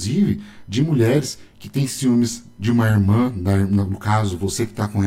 inclusive, de mulheres que têm ciúmes de uma irmã, no caso, você que está com